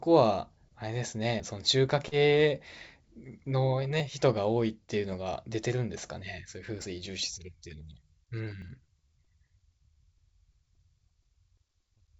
こは、あれですね、その中華系のね、人が多いっていうのが出てるんですかね。そういう風水重視するっていうのに。うん。